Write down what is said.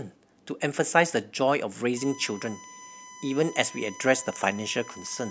to emphasise the joy of raising children even as we address the financial concerns